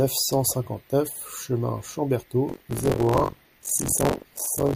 cent cinquante-neuf chemin Chamberthaud, zéro un, six cents,